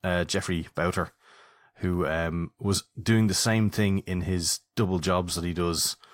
uh, Jeffrey Bouter, who um, was doing the same thing in his double jobs that he does